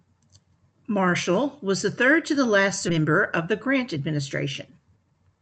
Marshall was the third to last member of the Grant Administration.